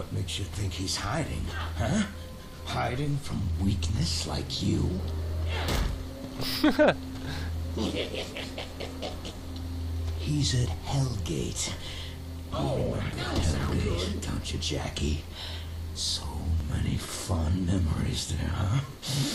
What makes you think he's hiding, huh? Hiding from weakness like you? he's at Hellgate. Oh, that sounds good. Don't you, Jackie? So many fond memories there, huh?